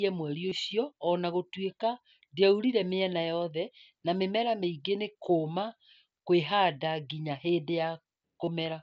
mweri-inĩ ũcio o na gũtuĩka dĩaurire miena yothe na mĩmera mĩingĩ nĩ kuuma kwĩhanda nginya hĩndĩ ya kũmera.